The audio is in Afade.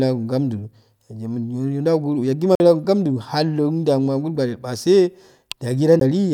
amehelagu ngomddu niro ndawgu do yagima amehelaga nggandu holloudden mal bulbare ilpaseyeh